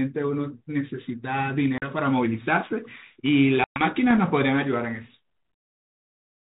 uno necesita dinero para movilizarse y las máquinas nos podrían ayudar en eso.